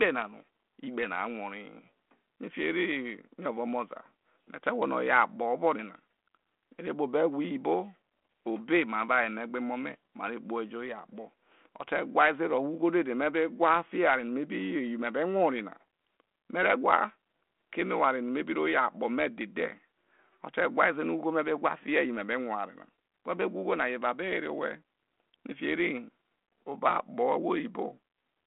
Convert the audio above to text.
na na, ikpe na arue eral hi fikiere niovo omo zae me te gwolo you akpo obo nana mere kpobo ewho-oyibo obei me avo aye me gbe emo me ma re kpoho jo you akpo, o te whae ze roho ugho dede me be ro wha fiho eware nome yere yo me be rue eraiha me re wha, keme oware ze no ugho me be hwa fihie me be rue oware na, whe be wha ugho na yo eva ebe were owhe obo akpo ohwo-oyibo.